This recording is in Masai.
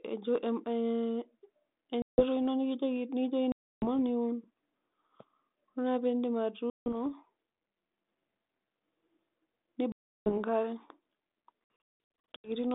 ee echoto ino nikijokini rema, ore ake peindip atuuno nibukoki enkare , ntokitin